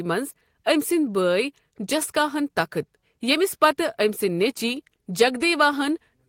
منٛز أمۍ سٕنٛدۍ بٲے جساکا ہن تخٕت، ییٚمِس پتہٕ أمۍ سٕنٛدۍ نیٚچِوۍ جگدیوا ہن